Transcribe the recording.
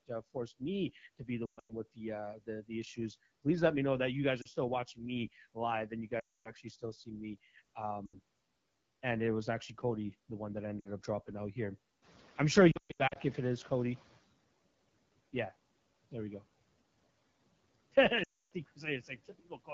uh, forced me to be the one with the uh, the the issues. Please let me know that you guys still watching me live and you guys actually still seeing me. Um, and it was actually Cody the one that ended up dropping out here. I'm sure he'll be back if it is Cody. Yeah, there we go. SD Crusader saying typical